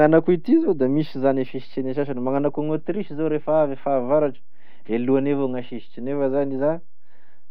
akoa ity zao da misy zany e fisitriane sasany, magnano ako gn'aotrisy zany rehefa avy e fahavaratry e lohany evao gn'asisitriny nefa zany iza